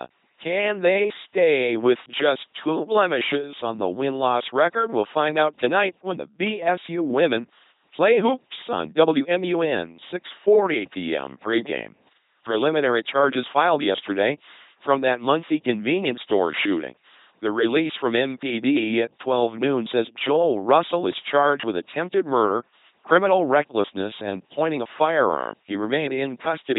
Can they stay with just two blemishes on the win loss record? We'll find out tonight when the BSU women play hoops on WMUN 6:40 p.m. pregame. Preliminary charges filed yesterday from that Muncie convenience store shooting. The release from MPD at 12 noon says Joel Russell is charged with attempted murder, criminal recklessness, and pointing a firearm. He remained in custody